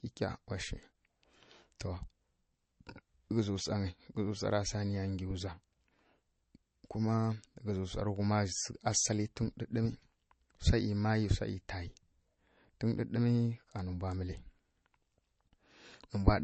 ƙyiƙya washi to ghǝzǝ wsangyi ghǝzǝ wsa ra saa niya ngi wza kuma ghǝzǝ wsa rǝ ghuma assali tun ɗǝɗǝmi wsa i mayi wsa i tayi tun ɗǝɗǝmi ɦa nǝmba mǝli wa mba